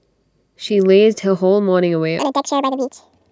she lazed her whole morning away on A deck chair by the beach